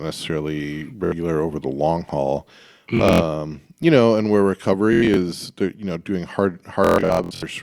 necessarily regular over the long haul. Mm-hmm. Um, you know, and where recovery is, you know, doing hard hard jobs that are